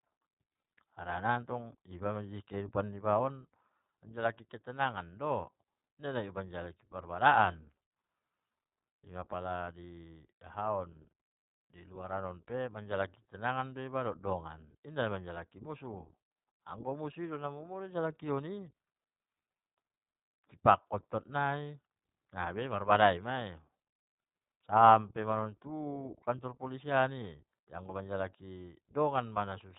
harana tong iba kehidupan niba on manjalaki ketenangan do, inda manjalaki parbadaan di luar on pe manjalaki ketenangan o iba dohot dongan nda manjalaki musuh, anggo musuh na momo do jalakion i, isispakkon tot nai, yado marbadai mai sampe tu kantor polisi an i, manjalaki dongan ma nasusah